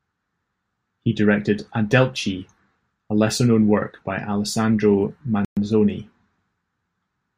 He directed "Adelchi", a lesser-known work by Alessandro Manzoni.